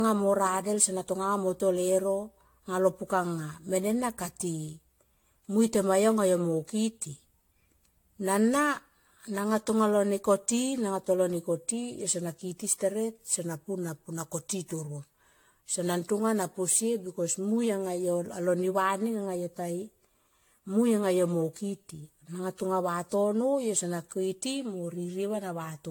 nga mo nadel sana tonga nga mo to leuno anga lo puka nga lo buka nga mene na ka ti mui tema yo nga yo ma kiti. Nana nga tonga lo nekoti nanga tonga tolo nekoti yo sona kiti steret sona pu na pu koti tanon. Sona tonga na posie bikos mui alo neva ning anga yo ta mui anga lo mo kiti. Nanga tonga vatono yo sona kiti mo ririe van a vatono.